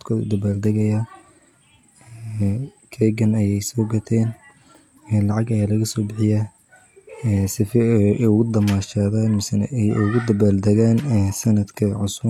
dabaal degaya ka eegan ayay soo gatiin lacag ayay laga soo baxiya sifo ugu damashada misina iyo ugu dabaal degan sannadkii cusub.